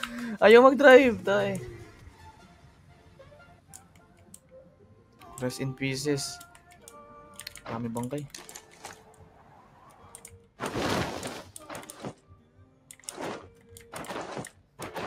Ayaw mag-drive, tay. Rest in pieces. Marami bang kayo?